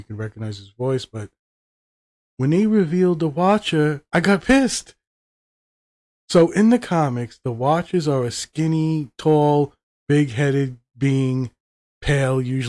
can recognize his voice. But when they revealed The Watcher, I got pissed. So in the comics, the Watchers are a skinny, tall, big-headed being, pale, usually